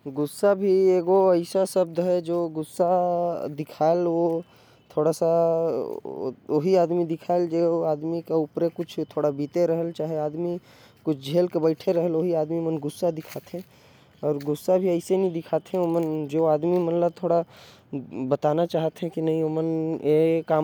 गुस्सा ऐसा शब्द हवे जो आदमी गुस्सा दिखाल जेकर। ऊपर कुछ बीते हो चाहे झेले हो जो आदमी के ऊपर बीते होएल। जो आदमी बिगड़ल काम कर के बैठे रहेल ओहि। आदमी गुस्सा दिखाते जो